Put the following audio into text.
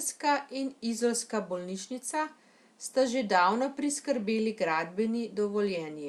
in izolska bolnišnica sta že davno priskrbeli gradbeni dovoljenji.